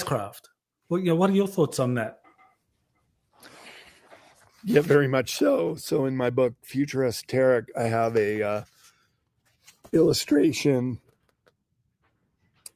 spacecraft? Well, you know, what are your thoughts on that? Yeah, very much so. So in my book Future Esoteric, I have a uh, illustration